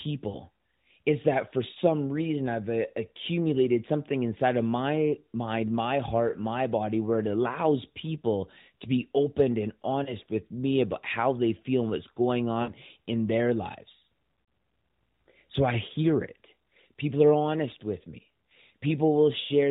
people is that for some reason I've uh, accumulated something inside of my mind, my heart, my body, where it allows people to be open and honest with me about how they feel and what's going on in their lives. So I hear it. People are honest with me people will share